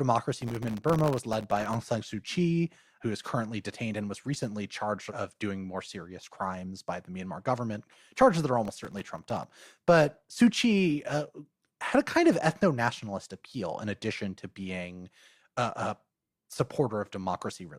democracy movement in Burma was led by Aung San Suu Kyi, who is currently detained and was recently charged of doing more serious crimes by the Myanmar government, charges that are almost certainly trumped up. But Suu Kyi uh, had a kind of ethno nationalist appeal in addition to being a, a supporter of democracy writ